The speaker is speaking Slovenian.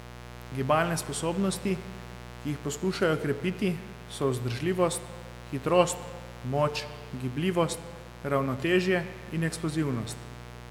Gibalne sposobnosti, ki jih poskušajo krepiti, so vzdržljivost, hitrost, moč, gibljivost, ravnotežje in eksplozivnost.